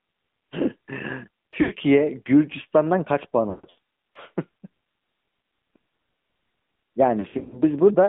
Türkiye Gürcistan'dan kaç puan alacak? Yani şimdi biz burada